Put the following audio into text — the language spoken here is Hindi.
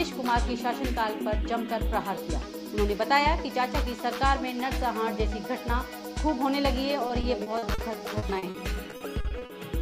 कुमार के शासनकाल पर जमकर प्रहार किया उन्होंने बताया कि चाचा की सरकार में नरसंहार जैसी घटना खूब होने लगी है और ये बहुत दुखद घटनाएं हैं